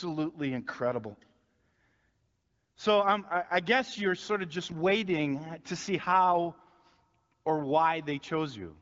absolutely incredible. So um, I, I guess you're sort of just waiting to see how or why they chose you.